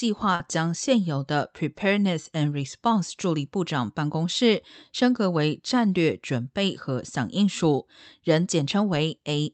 划将现有的 Preparedness and Response 助理部长办公室升格为战略准备和响应署，仍简称为